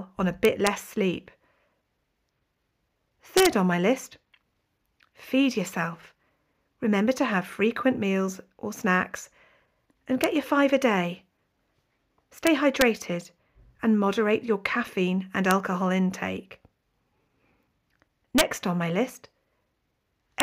on a bit less sleep. Third on my list, feed yourself. Remember to have frequent meals or snacks and get your five a day. Stay hydrated and moderate your caffeine and alcohol intake. Next on my list,